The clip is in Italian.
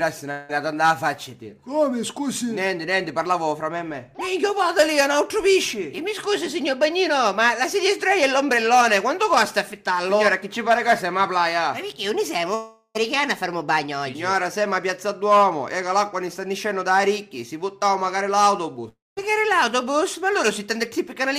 girassi una yangata andava a faccia te! Come, scusi? Niente, niente, parlavo fra me e me. Minchia, vado lì, è un altro pesce! E mi scusi, signor Bagnino, ma la sedia estrella e l'ombrellone, quanto costa affittarlo? Signora, che ci pare che sia ma playa? Ma perché non siamo? richiamando a farmi un bagno oggi. Signora, siamo a Piazza Duomo e che l'acqua ne sta niscendo da ricchi, si buttava magari l'autobus. Magari l'autobus? Ma allora 73 per canalicchio